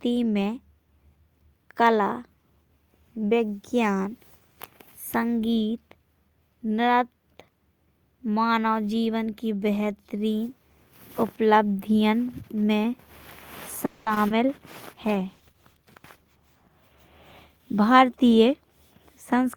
में कला विज्ञान संगीत न्रत्य मानव जीवन की बेहतरीन उपलब्धियाँ में शामिल हैं भारतीय